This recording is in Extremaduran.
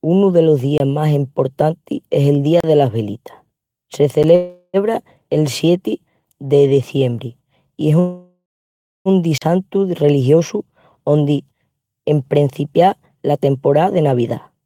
unu delos días más emportantis es el día delas velitas. Se celebra el sieti de deziembri i es un dissantu religiosu ondi emprencipia la temporá de Navidá.